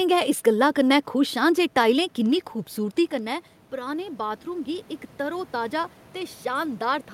गै इस गल्ला कन्नै खुश आं जे टाइलें किन्नी खूबसूरती कन्नै पुराने बाथरूम गी इक तरोताजा ते शानदार थाह्रै